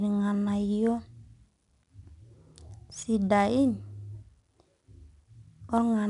irnganayio sidain